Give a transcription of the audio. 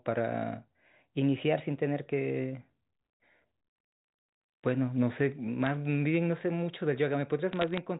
para iniciar sin tener que, bueno, no sé, más bien no sé mucho del yoga. ¿Me podrías más bien contar